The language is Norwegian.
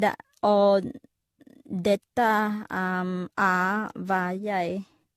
de Og dette er hva jeg